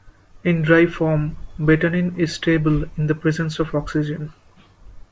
In dry form betanin is stable in the presence of oxygen.